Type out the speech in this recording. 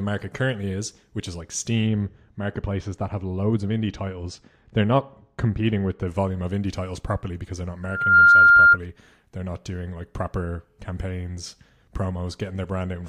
market currently is, which is like Steam, marketplaces that have loads of indie titles. They're not competing with the volume of indie titles properly because they're not marketing themselves properly. They're not doing like proper campaigns, promos, getting their brand out in